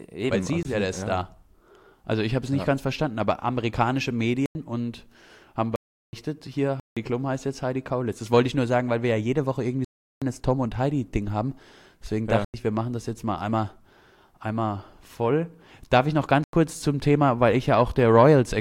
Eben, weil sie also, ist ja also, der Star. Also ich habe es nicht ja. ganz verstanden, aber amerikanische Medien und haben berichtet, hier Heidi Klum heißt jetzt Heidi Kaulitz. Das wollte ich nur sagen, weil wir ja jede Woche irgendwie kleines Tom und Heidi-Ding haben. Deswegen ja. dachte ich, wir machen das jetzt mal einmal, einmal voll. Darf ich noch ganz kurz zum Thema, weil ich ja auch der Royals-Experte